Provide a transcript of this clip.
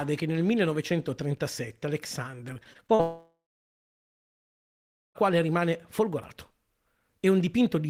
che nel 1937 Alexander compri quale rimane folgorato. È un dipinto di